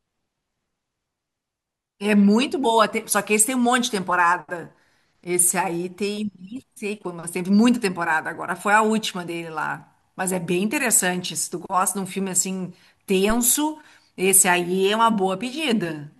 É muito boa, tem- só que esse tem um monte de temporada. Esse aí tem, nem sei quando, mas teve muita temporada agora. Foi a última dele lá. Mas é bem interessante. Se tu gosta de um filme assim tenso, esse aí é uma boa pedida.